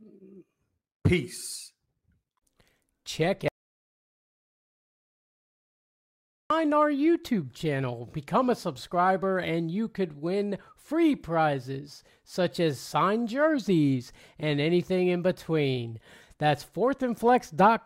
Peace check find our YouTube channel, become a subscriber, and you could win free prizes such as signed jerseys and anything in between. That's fourthandflex.com.